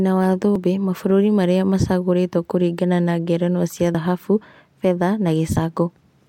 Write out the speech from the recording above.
wa thũmbĩ, mabũrũri marĩa macagũrĩtwo kũringana na ngerenwa cia thahabu, betha na gĩcango